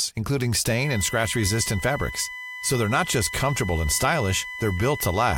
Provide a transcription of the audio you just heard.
including stain and scratch resistant fabrics. So they're not just comfortable and stylish, they're built to last.